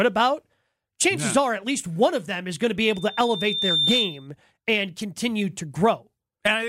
about, chances yeah. are at least one of them is going to be able to elevate their game and continue to grow. And I